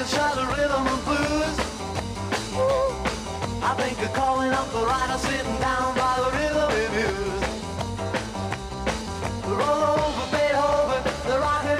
a shot. the rider sitting down by the river with you. The roller over Beethoven, they're rocking